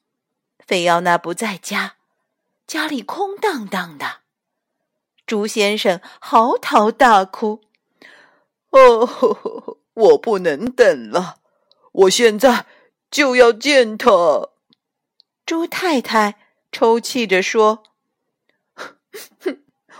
菲奥娜不在家，家里空荡荡的。朱先生嚎啕大哭：“哦，我不能等了，我现在就要见他。”朱太太抽泣着说：“哼，